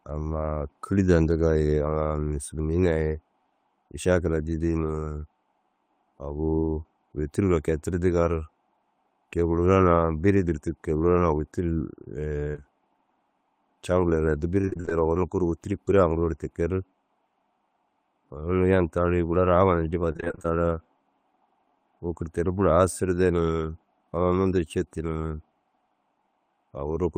Amma « kîrda » yindigaa ye amma mûsliminaa ye mušaakilaa didii ni aguu wêtiruura kôi tirdigaar kôi guruura na bîre durtug kôi gurura na wêtiruu caŋgirere bîre dûrtug owonni kuri haŋgiroore tike ru. Yunu guru yanirtarii yunu guru na abba nuruu i yufade yanir taraa wôkir teri buru aasirde ni amma mundu ru citu ni agu ru